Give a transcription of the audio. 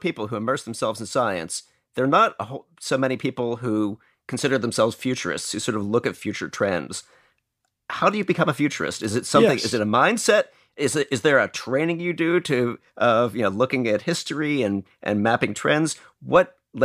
people who immerse themselves in science. There are not whole, so many people who consider themselves futurists, who sort of look at future trends. How do you become a futurist? Is it something, yes. is it a mindset? Is, it, is there a training you do to of you know looking at history and and mapping trends? What